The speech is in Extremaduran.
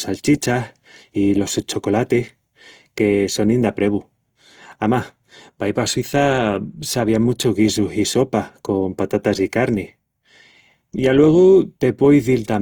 salchichas i los sus chocolatis, que sonin d'aprevu. Amás, paí pa Suíça s'avían muchus guisus i sopas con patatas i carnis. I aluegu, te pueu izil